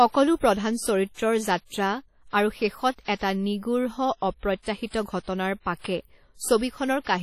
সকলো প্ৰধান চৰিত্ৰৰ যাত্ৰা আৰু শেষত এটা নিগূঢ় অপ্ৰত্যাশিত ঘটনাৰ পাকে ছবিখনৰ